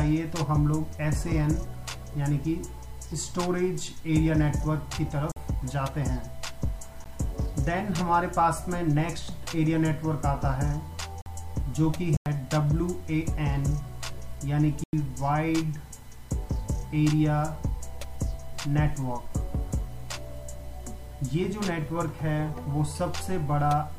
चाहिए तो हम लोग एस यानी कि स्टोरेज एरिया नेटवर्क की तरफ जाते हैं देन हमारे पास में नेक्स्ट एरिया नेटवर्क आता है जो कि है डब्ल्यू ए एन यानी कि वाइड एरिया नेटवर्क ये जो नेटवर्क है वो सबसे बड़ा